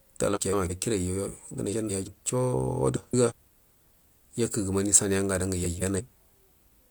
alam kiya kiraijo abuai yajan chof ga yakəmani saniya ngade ngu yanaiju